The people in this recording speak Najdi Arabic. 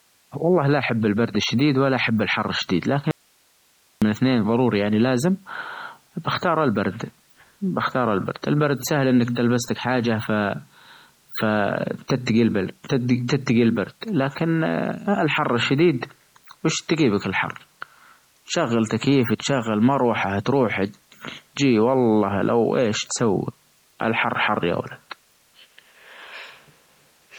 والله لا احب البرد الشديد ولا احب الحر الشديد لكن من اثنين ظروري يعني لازم اختار البرد بختار البرد البرد سهل انك تلبس لك حاجة فتتقي البرد تتقي البرد لكن الحر الشديد وش تجيبك الحر? شغل تكييف المروحة تروح تجي والله لو ايش تسوي الحر حر يا ولد.